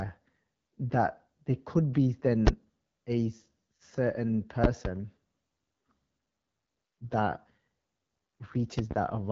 that there could be then a certain person that reaches that